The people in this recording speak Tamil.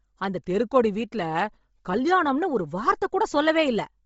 அந்த தெருக்கோடி வீட்ல, கல்யாணம்னு ஒரு வார்த்தை கூட சொல்லவே இல்ல...